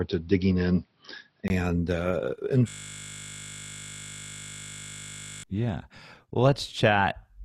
to digging in and uh, and Yeah, well, let's chat